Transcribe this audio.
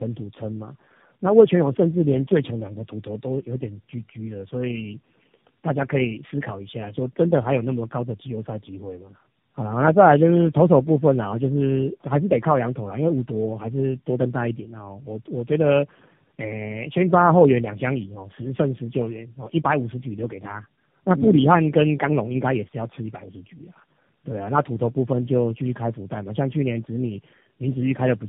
本土撑嘛。那魏全勇甚至连最强两个土头都有点居居了，所以大家可以思考一下，说真的还有那么高的季后赛机会吗？好了，那再来就是投手部分啦，就是还是得靠羊头啦，因为五多还是多担大一点哦。我我觉得，诶，先发后援两相宜哦，十胜十救援哦，一百五十局留给他。那布里汉跟刚龙应该也是要吃一百五十局啦。对啊，那土头部分就继续开福袋嘛，像去年紫米林子玉开的不